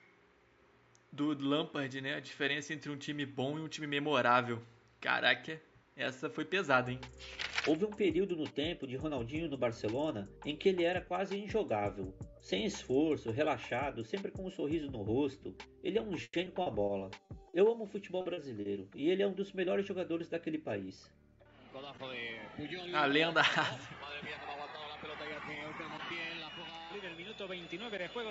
do Lampard, né? A diferença entre um time bom e um time memorável. Caraca, essa foi pesada, hein? Houve um período no tempo de Ronaldinho no Barcelona em que ele era quase injogável. Sem esforço, relaxado, sempre com um sorriso no rosto, ele é um gênio com a bola. Eu amo o futebol brasileiro e ele é um dos melhores jogadores daquele país. Ah, a lenda. minuto 29 de juego